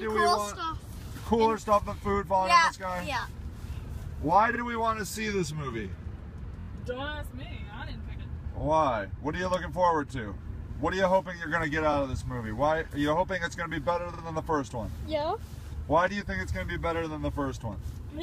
do cool we want stuff. cooler and, stuff than food falling yeah, from the sky? Yeah. Why do we want to see this movie? Don't ask me. I didn't pick it. Why? What are you looking forward to? What are you hoping you're going to get out of this movie? Why are you hoping it's going to be better than the first one? Yeah. Why do you think it's going to be better than the first one?